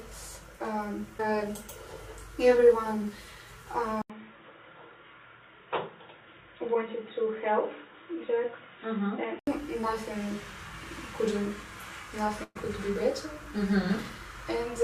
uh, um, uh, everyone um, wanted to help Jack, mm -hmm. and nothing couldn't nothing could be better. Mm -hmm. And